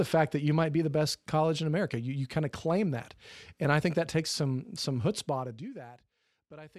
the fact that you might be the best college in America. You you kind of claim that, and I think that takes some some chutzpah to do that. But I think